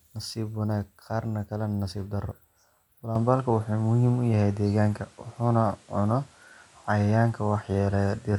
nasiib wanaag, qaar kalena nasiib darro. Balanbaalku wuxuu muhiim u yahay deegaanka, wuxuuna cuno cayayaanka wax yeeleeya